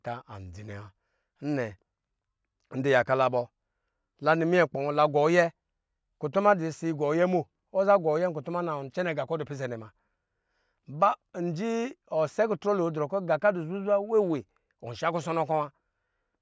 andzi nɛ wa nnɛ ndu yaka la bɔ la ni minyɛ kpɔɔ la gɔɔyɛ kutuma adɔ ɔsɔ igɔ yɛ bo ɔza gɔɔ yɛ nkutum ana ɔnza cɛnɛ nga kɔ ɔdu pisɛ nɛ muna nji sɛkutrɔ lo drɔ kɔ nga kɔ adɔ zwa wee we ɔsh a kusɔnɔ kɔ wa